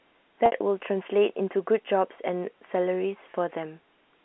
that will translate into good jobs and salaries for them